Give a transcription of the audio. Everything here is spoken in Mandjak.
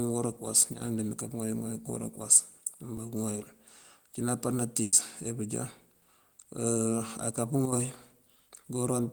ngëwora këwas, ñaan namdembi aká puŋooy ngëwora këwas pur pubá uŋooy yul. Ucí napaţ natíis já bujá aká puŋooy ngëwora